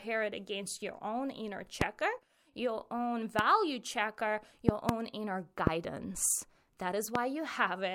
it against your own inner checker, your own value checker, your own inner guidance. That is why you have it,